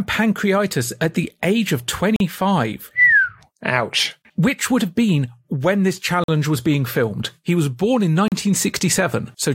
pancreatitis at the age of 25. Ouch which would have been when this challenge was being filmed. He was born in 1967, so